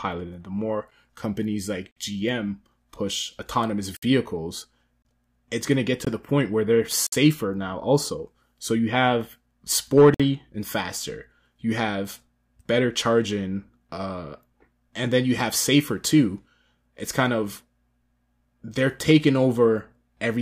and the more companies like GM push autonomous vehicles, it's going to get to the point where they're safer now also. So you have sporty and faster. You have better charging, uh, and then you have safer too. It's kind of they're taking over